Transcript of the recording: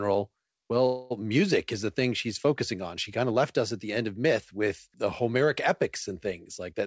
general. Well, music is the thing she's focusing on. She kind of left us at the end of Myth with the Homeric epics and things like that.